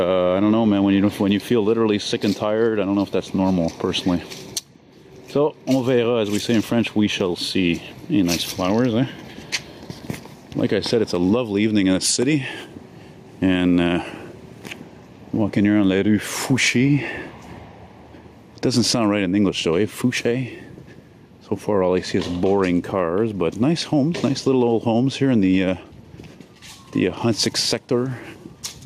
uh, I don't know, man. When you when you feel literally sick and tired, I don't know if that's normal, personally. So, on verra, as we say in French, we shall see. Any nice flowers there. Eh? Like I said, it's a lovely evening in the city. And uh, walking here on La Rue Foucher. It doesn't sound right in English though, eh? Foucher. So far all I see is boring cars, but nice homes, nice little old homes here in the uh, the uh, Ahuntsic sector.